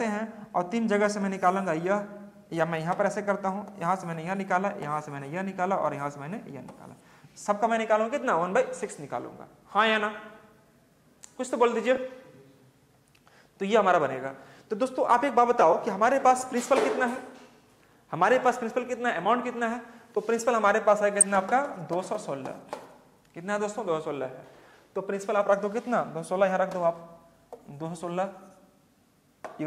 हैं और तीन जगह से मैं निकालूंगा यह या मैं यहाँ पर ऐसे करता हूँ यहाँ से मैंने यह निकाला यहाँ से मैंने यह निकाला और यहाँ से मैंने यह निकाला सबका मैं निकालूंगा कितना वन बाई सिक्स निकालूंगा हाँ या ना कुछ तो बोल दीजिए तो ये हमारा बनेगा तो दोस्तों आप एक बात बताओ कि हमारे पास प्रिंसिपल कितना है हमारे पास प्रिंसिपल कितना है अमाउंट कितना है तो प्रिंसिपल हमारे पास आएगा कितना आपका सोलह कितना है दोस्तों सोलह है तो प्रिंसिपल आप रख दो कितना सोलह यहाँ रख दो आप सोलह